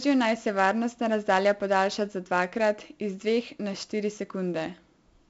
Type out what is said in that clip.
naj se varnostna razdalja podaljša za dvakrat, iz dveh na štiri sekunde.